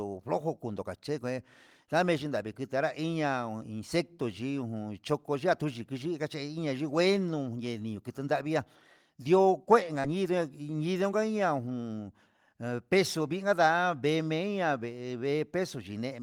yo'o flojo kondo cachete ndame kundavi nanra iin ña'a insecto yiu choko yato yiki xhiva yeiña ngueno uun yen kito ndavia ndio kue añidia inyii ndanka ihá jun nde peso inganra ndemenia ndemenya ndéve pexli vee